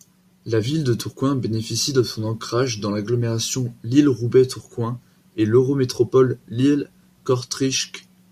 La ville de Tourcoing bénéficie de son ancrage dans l'agglomération Lille-Roubaix-Tourcoing et l'Eurométropole Lille-Kortrijk-Tournai.